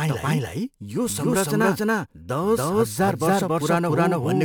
तपाईँलाई यो संरचना दस हजार वर्ष पुरानो हो